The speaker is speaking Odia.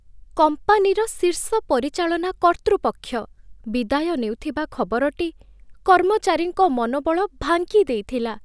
କମ୍ପାନୀର ଶୀର୍ଷ ପରିଚାଳନା କର୍ତ୍ତୃପକ୍ଷ ବିଦାୟ ନେଉଥିବା ଖବରଟି କର୍ମଚାରୀଙ୍କ ମନୋବଳ ଭାଙ୍ଗିଦେଇଥିଲା।